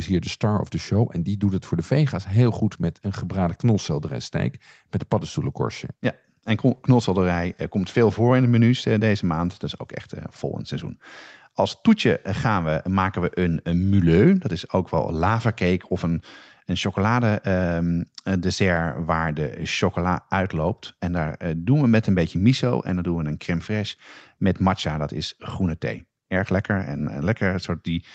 is hier de star of the show. En die doet het voor de vega's heel goed met een gebraden knolselderijsteak met de paddenstoelenkorstje. Ja, en knolselderij eh, komt veel voor in de menus deze maand. Dus ook echt vol in het seizoen. Als toetje gaan we, maken we een, een muleu. Dat is ook wel cake of een een chocolade um, waar de chocola uitloopt. En daar eh, doen we met een beetje miso en dan doen we een crème fraîche met matcha, dat is groene thee. Erg lekker en eh, lekker, soort die